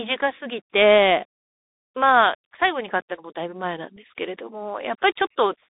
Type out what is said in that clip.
短すぎて、まあ、最後に買ったのもだいぶ前なんですけれども、やっぱりちょっと